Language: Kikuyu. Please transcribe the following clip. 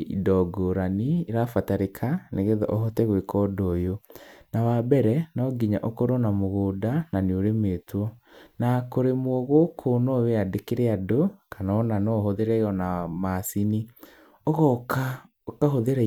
indo ngũrani irabatarĩka nĩgetha ũhote gwĩka ũndũ ũyũ. Na wambere no nginya ũkorwo na mũgũnda na nĩ ũrĩmĩtwo. Na kũrĩmwo gũkũ nowe wĩandĩkĩre andũ kana ona no ũhũthĩre ona macini. Ũgoka ũkahũthĩra